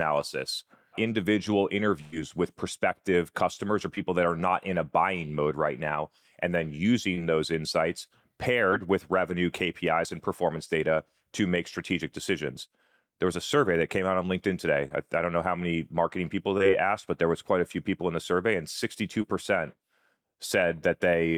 analysis, individual interviews with prospective customers or people that are not in a buying mode right now, and then using those insights paired with revenue KPIs and performance data to make strategic decisions there was a survey that came out on LinkedIn today. I, I, don't know how many marketing people they asked, but there was quite a few people in the survey, and 62% said that they